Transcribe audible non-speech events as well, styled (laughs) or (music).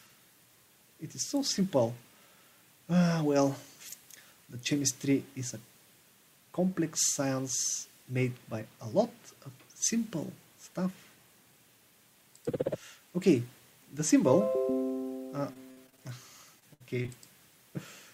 it is so simple ah well the chemistry is a complex science made by a lot of simple stuff okay the symbol Ah, (laughs) okay.